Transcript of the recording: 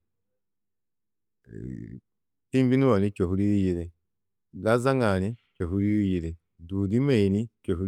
pîmbinu-ã ni čôhurii yili, dazaŋa-ã ni čôhurii yili, dûudume ni